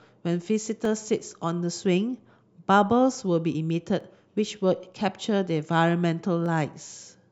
when visitors sits on the swing bubbles will be emitted which will capture the environmental lights